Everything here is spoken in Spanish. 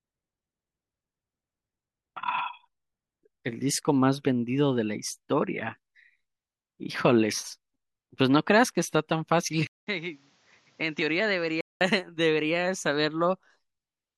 ah, el disco más vendido de la historia. Híjoles, pues no creas que está tan fácil. En teoría debería, debería saberlo,